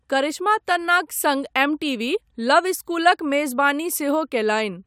करिश्मा तन्नाक सङ्ग MTV love स्कूलक मेजबानी सेहो कयलनि।